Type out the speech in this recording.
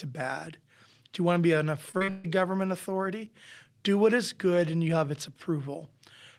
to bad. Do you want to be unafraid of the government authority? Do what is good, and you have its approval